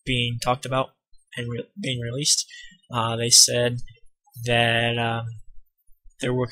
being talked about and re being released. Uh, they said that um, they're working